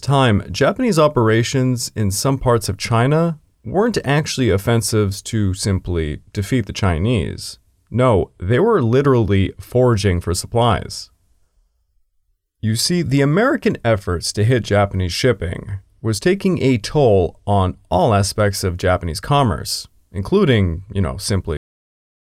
time, Japanese operations in some parts of China weren't actually offensives to simply defeat the Chinese. No, they were literally foraging for supplies. You see, the American efforts to hit Japanese shipping was taking a toll on all aspects of Japanese commerce, including, you know, simply